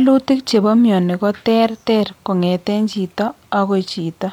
Wolutik che po mioni koterter kongeten chito agoi chito.